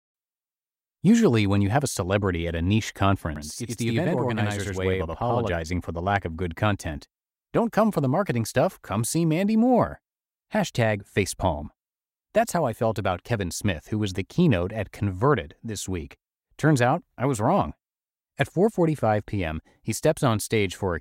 Usually, when you have a celebrity at a niche conference, it's the event organizer's way of apologizing for the lack of good content. Don't come for the marketing stuff, come see Mandy Moore. Hashtag facepalm. That's how I felt about Kevin Smith, who was the keynote at Converted this week. Turns out I was wrong. At 4:45 p.m., he steps on stage for a